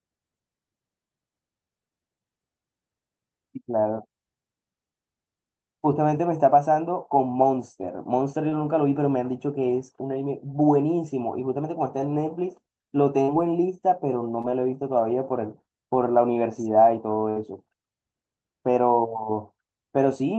Claro. Justamente me está pasando con Monster. Monster yo nunca lo vi, pero me han dicho que es un anime buenísimo. Y justamente como está en Netflix, lo tengo en lista, pero no me lo he visto todavía por el, por la universidad y todo eso. Pero, pero sí,